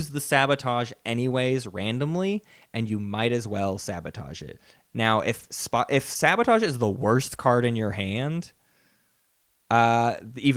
the sabotage anyways randomly, and you might as well sabotage it. Now, if spot if sabotage is the worst card in your hand, uh, even